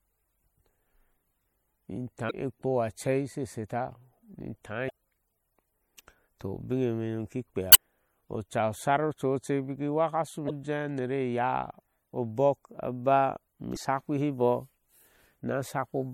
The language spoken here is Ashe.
in taa ikpou acei she sheta i taa i kpou in taa ikpou acei she sheta, itaá idee e nyoh toh i bine eme nyom ikin kpea oca obako shar ocu socek in baki waka ashume jee a ner e yaa obɔɔks absaa imee i shapihiboɔ ina shakpi